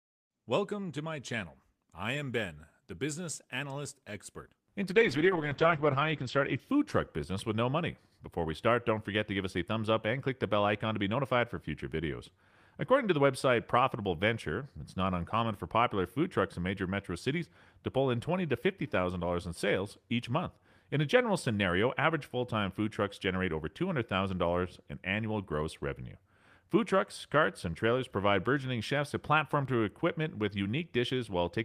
Welcome to my channel. I am Ben, the business analyst expert. In today's video, we're going to talk about how you can start a food truck business with no money. Before we start, don't forget to give us a thumbs up and click the bell icon to be notified for future videos. According to the website Profitable Venture, it's not uncommon for popular food trucks in major metro cities to pull in twenty to fifty thousand dollars in sales each month. In a general scenario, average full-time food trucks generate over two hundred thousand dollars in annual gross revenue. Food trucks, carts, and trailers provide burgeoning chefs a platform to equipment with unique dishes while taking